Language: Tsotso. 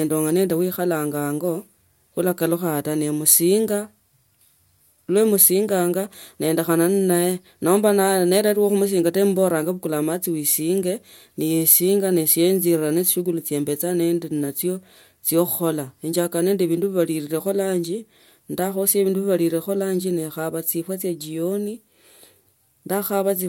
nendonga wekhalanga ango ulakalukha taa nemusinga nemisinganga nendekhana naye nomba ne alire wa khusinga tawe mala emubora ushinge nesie enjie kha shughuli shi imbecha nindi nachyo chyo khukhola njake inende bindu balilekho lunch ndakhaasya bindu balilekho lunch nekhoba chifwa chya jionj ndakhakhaba chifwa